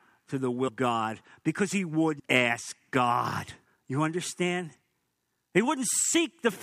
to the will of God, because he wouldn't ask God. You understand? He wouldn't seek the